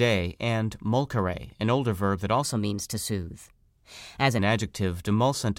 de and mulcere, an older verb that also means to soothe. As an adjective, demulcent